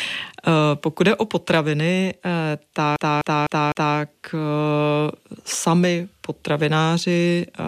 Eh, pokud je o potraviny, eh, tak eh, sami potravináři